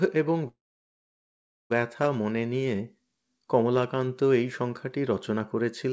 এবং ব্যথা মনে নিয়ে কমলাকান্ত এই সংখ্যাটি রচনা করেছিলেন